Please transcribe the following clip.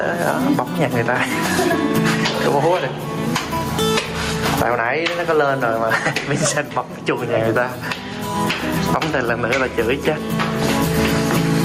à, bóng nhạc người ta đừng có húa được tại hồi nãy nó có lên rồi mà Vincent bóng chùa nhà người ta bóng thêm lần nữa là chửi chết